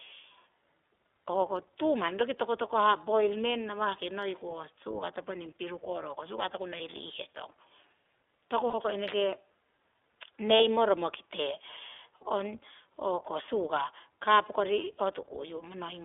hoko tuu manniroki tokotokohah, poiring meng ngawah ngoiku ho suka topomeng pirukoro hoko suka tokunoi rihetong. Toku hoko eneke neimo romokite ong suka kapu kori hotukuyu monoimo.